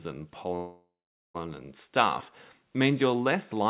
and pollen and stuff, means you're less